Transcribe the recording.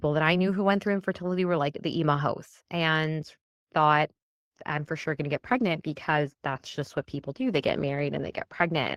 that I knew who went through infertility were like the Ema hosts and thought, I'm for sure going to get pregnant because that's just what people do. They get married and they get pregnant